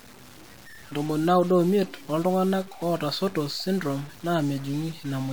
95% ooltung'anak oota Sotos syndrome naa mejung ina